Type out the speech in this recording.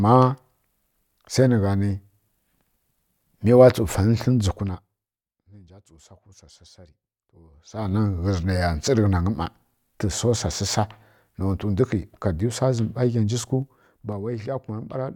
ma sai nǝ gha nǝ mi wa tsu fanǝ tlǝnǝ dzuk na nǝghǝnja tsu sawhu wsa sasa ri saanan ghǝzǝ nai ya ntsi rǝghǝnan ˈma sa wsa sa sa nontǝ ndwu nkhi ka di wsa zǝm ɓa ka ghanji sǝghu ba wai gla kumanǝ ɓara